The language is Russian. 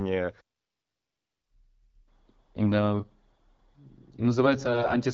Да. Называется